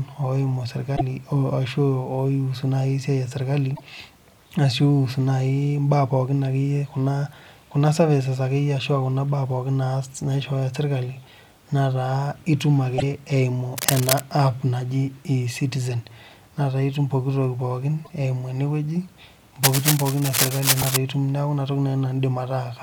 oihusu naaji esiai ee sirkali ashu naaji mbaa pookin ashua Kuna services naipirta sirkali alnaishooyo sirkali netaa etum ake eyimu ena app naaji Ecitizen netaa etum pooki toki pookin eyimu enewueji ntokitin pookin esirkali netaa etum eyimu ena